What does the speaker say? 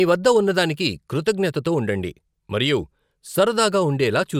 వద్ద ఉన్నదానికి కృతజ్ఞతతో ఉండండి మరియు సరదాగా ఉండేలా